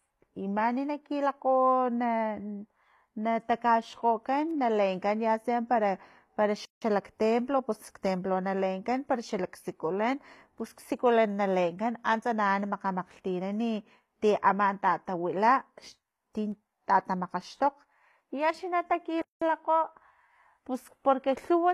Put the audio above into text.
i mani na kilakgo na- natakaxkgokan naleen ya sea para parak xalaktemplo, pus templo na leenkan, pero xalaksikulan pus ksikulan naleenkan, antsa na ani mamakgtinani ti ama tatawula xtin tatamakgaxtokgma, i axi natakilakgo pus porque lhuwats